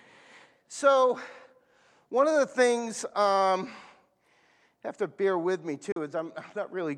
So, one of the things, um, have to bear with me too, is I'm, not really